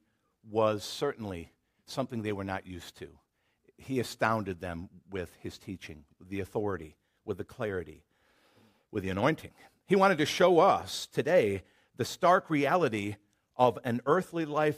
was certainly something they were not used to. He astounded them with his teaching, with the authority, with the clarity, with the anointing. He wanted to show us today the stark reality of an earthly life